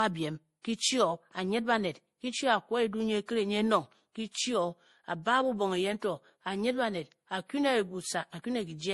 biem, ki chi o a nyid baned ki chi o a kwa edu nyi ekire nyi enong ki chi o a baa bubong eyen to, a nyid baned, a kyu ne busa akyu ne kije.